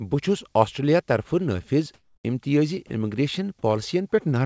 بہٕ چھس آسٹریلِیا طرفہٕ نٲفِظ امتیٲزی امیگریشن پالیسین پیٹھ